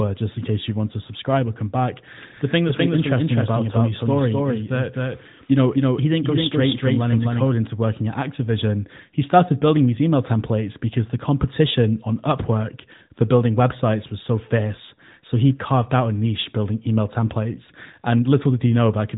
just in case you want to subscribe or come back. The thing that's really interesting about Tony's story is that you know, he didn't go straight from learning to code into working at Activision. He started building these email templates because the competition on Upwork for building websites was so fierce. So he carved out a niche building email templates. And little did he know that could